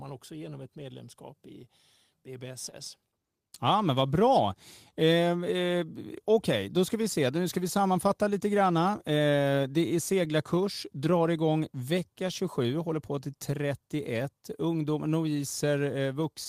man också genom ett medlemskap i BBSS. Ja men vad bra. Eh, eh, Okej, okay. då ska vi se. Nu ska vi sammanfatta lite granna. Eh, det är seglarkurs, drar igång vecka 27, håller på till 31. Ungdomar, nojiser, eh, vuxna